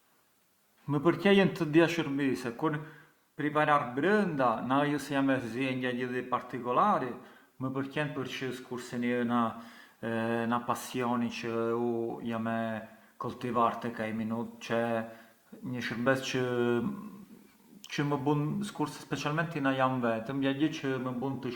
Kur pincar u celesti më vjen ment qiellja, më vjen ment sytë e nuses, më vjen ment dejti, më vjen ment gjella çë